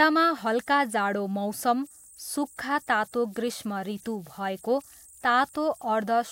हल्का जाडो मौसम, सुक्खा तातो ग्रीष्मऋतु भएको तातो अर्ध